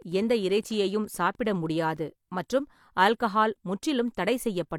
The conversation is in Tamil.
எந்த இறைச்சியையும் சாப்பிட முடியாது மற்றும் ஆல்கஹால் முற்றிலும் தடை